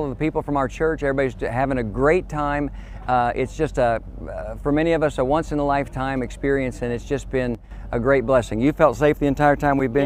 of the people from our church. Everybody's having a great time. Uh, it's just a, uh, for many of us, a once in a lifetime experience, and it's just been a great blessing. You felt safe the entire time we've been